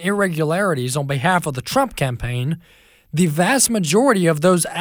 irregularities on behalf of the Trump campaign, the vast majority of those